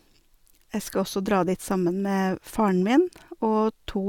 Jeg skal også dra dit sammen med faren min og to